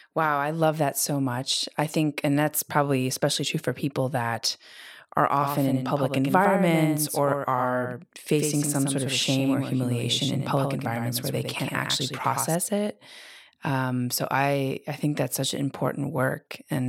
Wow, I love that so much. I think, and that's probably especially true for people that are often in public environments or are facing some sort of shame or humiliation in public environments where they can't actually process it. Um, so I I think that's such important work and